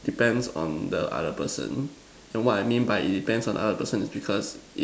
depends on the other person and what I mean by it depends on the other person is because